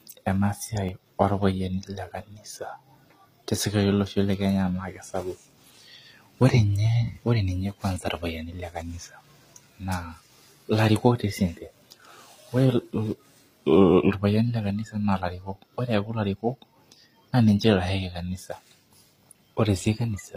enasiai oorpayiani le kanisa tolosho le kenya naa kisapuk. ore ninye irpayiani le kanisa naa ilarikok sii ninche, ilpayiani le kanisa. naa ilarikok. naa ninche oitasheki, kanisa. ore sii kanisa